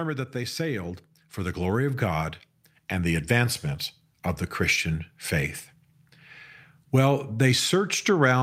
that they sailed for the glory of God and the advancement of the Christian faith. Well, they searched around